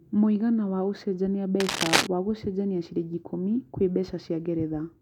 mũigana wa ũcenjanĩa mbeca wa gũcenjia ciringi ikũmi kwĩ mbeca cia ngeretha